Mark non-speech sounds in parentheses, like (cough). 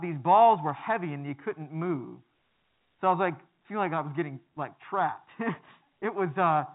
these balls were heavy and you couldn't move. So I was like, feeling like I was getting like trapped. (laughs) it was, uh,